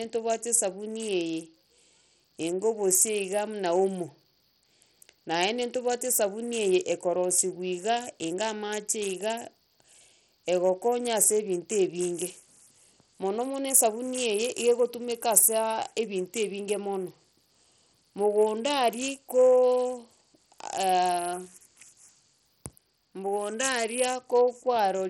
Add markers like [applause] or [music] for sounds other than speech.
ntobwate esabuni eye enga obosie iga muna omo. Naende ntobwate esabuni eye ekorosiwa iga enga amache iga, egokonya ase ebinto ebinge. Mono mono esabuni eye igegotumeka asaaa ebinto ebinge mono, mogondo aria kooo [hesitation] mogondo aria ko kwarorire